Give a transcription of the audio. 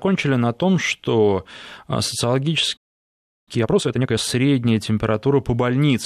закончили на том, что а, социологические опросы – это некая средняя температура по больнице,